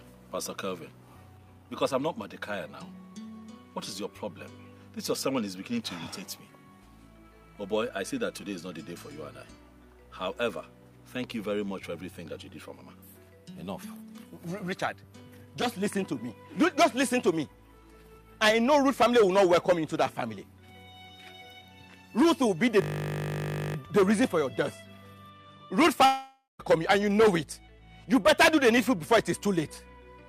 Pastor Kelvin, because I'm not Mordecai now. What is your problem? This your sermon is beginning to irritate me. Oh boy, I see that today is not the day for you and I. However, thank you very much for everything that you did for Mama. Enough. R Richard, just listen to me. Just listen to me. I know Ruth family will not welcome you into that family. Ruth will be the, the reason for your death. Ruth family welcome you, and you know it. You better do the needful before it is too late.